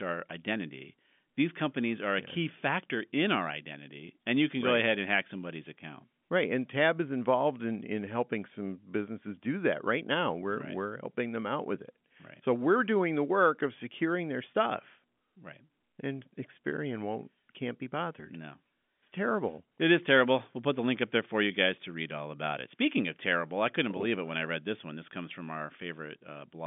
our identity. These companies are a yeah. key factor in our identity, and you can go ahead and hack somebody's account. Right, and Tab is involved in in helping some businesses do that right now. We're right. we're helping them out with it. Right. So we're doing the work of securing their stuff. Right. And Experian won't can't be bothered. No. It's terrible. It is terrible. We'll put the link up there for you guys to read all about it. Speaking of terrible, I couldn't believe it when I read this one. This comes from our favorite uh,